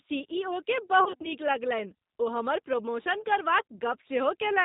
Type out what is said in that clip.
सीईओकेँ बहुत नीक लगलनि, ओ हमर प्रमोशन करबाक गप सेहो कयलनि।